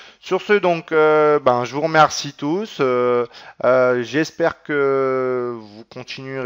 Sur ce, donc, euh, ben, je vous remercie tous. Euh, euh, j'espère que vous continuerez